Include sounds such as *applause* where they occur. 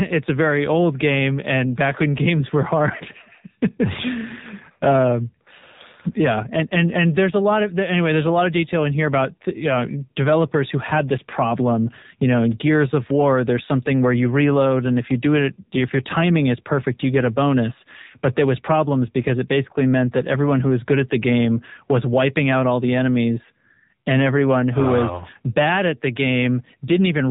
it's a very old game, and back when *laughs* games were hard. *laughs* um, yeah, and and and there's a lot of anyway. There's a lot of detail in here about uh, developers who had this problem. You know, in Gears of War, there's something where you reload, and if you do it, if your timing is perfect, you get a bonus. But there was problems because it basically meant that everyone who was good at the game was wiping out all the enemies and everyone who oh. was bad at the game didn't even